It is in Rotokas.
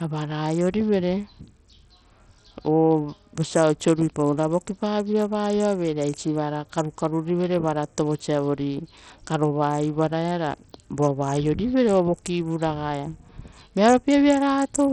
ra vara aiorivere, o vosa oiso ruipau ra vokipariva va aioavere ra eisi va karakarurivere vara tovosa vori karova ivaraia ra voava va aiorivere avokivuragaia. Vearopieraraga